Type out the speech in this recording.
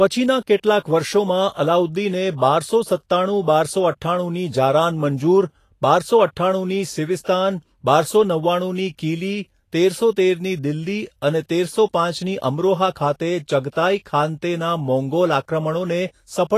પછીના કેટલાક વર્ષોમાં, અલાઉદ્દીને બારસો સત્તાણું બારસો અઠ્ઠાણુંની જારાન મંજુર, બારસો અઠ્ઠાણુંની સિવિસ્તાન, બારસો નવ્વાણુંની કિલી, તેરસો તેરની દિલ્હી અને તેરસો પાંચની અમરોહા ખાતે ચગતાઈ ખાનતેના મોંગોલ આક્રમણોને